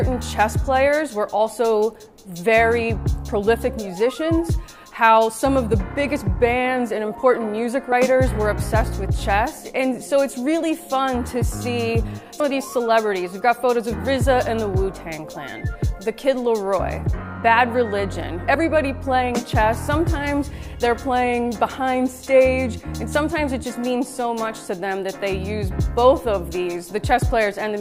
certain chess players were also very prolific musicians, how some of the biggest bands and important music writers were obsessed with chess. And so it's really fun to see some of these celebrities. We've got photos of RZA and the Wu-Tang Clan, the Kid Laroi, bad religion. Everybody playing chess, sometimes they're playing behind stage, and sometimes it just means so much to them that they use both of these, the chess players and the